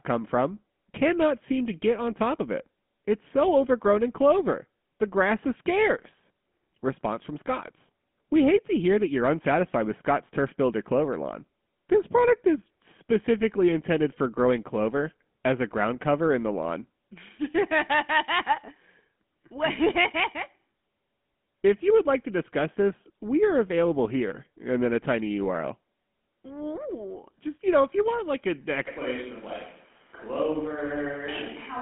come from? Cannot seem to get on top of it. It's so overgrown in clover. The grass is scarce. Response from Scott's. We hate to hear that you're unsatisfied with Scott's Turf Builder Clover Lawn. This product is specifically intended for growing clover as a ground cover in the lawn. if you would like to discuss this, we are available here, and then a tiny URL. Ooh. Just you know, if you want like an explanation of like clover and how